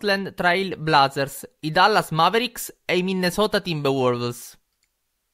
Portland Trail Blazers, i Dallas Mavericks ed i Minnesota Timberwolves.